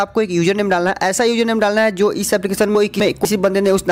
आपको एक user name डालना है ऐसा यूजर नेम डालना है जो इस एप्लीकेशन में कोई किसी बंदे ने उस नाम